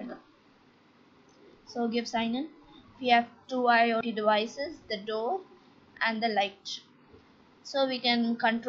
so give sign in we have two IoT devices the door and the light so we can